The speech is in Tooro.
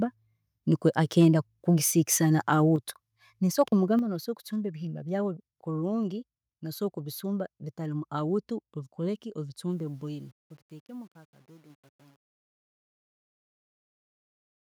akenda kubisiika na awutu, nsobola kumugamba osobola kucumba ebihimba byaawe kulungi, osobola kubicumba bitiine awutu, nikwe obicumbe boil, obiteekemu akatunguru norunyanya